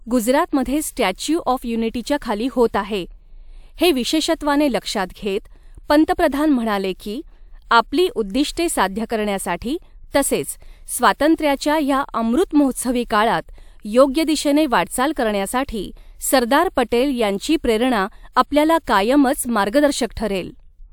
गुजरातमध्ये Statue of Unity च्या खाली होत आहे, हे विशेषत्वाने लक्षात घेत पंतप्रधान म्हणाले की, आपली उद्दिष्टे साध्य करण्यासाठी तसेच, स्वातंत्र्याच्या ह्या अमृत महोत्सवी काळात, योग्य दिशेने वाटचाल करण्यासाठी सरदार पटेल यांची प्रेरणा आपल्याला कायमच मार्गदर्शक ठरेल.